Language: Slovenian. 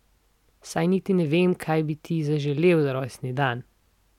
Saj niti ne vem, kaj bi ti zaželel za rojstni dan.